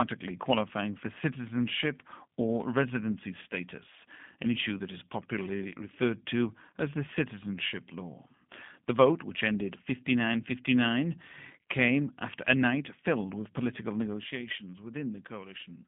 automatically qualifying for citizenship or residency status, an issue that is popularly referred to as the citizenship law. The vote, which ended 59 59, came after a night filled with political negotiations within the coalition